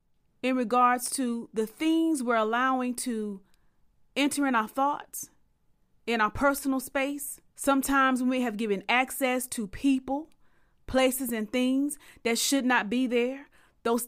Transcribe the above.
in regards to the things we're allowing to enter in our thoughts, in our personal space. Sometimes we have given access to people, places, and things that should not be there, those